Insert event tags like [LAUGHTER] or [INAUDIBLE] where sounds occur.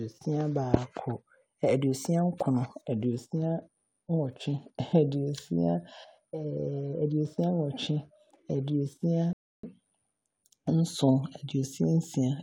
Aduosia-baako [HESITATION] aduosi-nkron, aduosia-nnwɔtwe [HESITATION] aduosia-nnwɔtwe, aduosia-nson, [HESITATION] aduosia-nsia,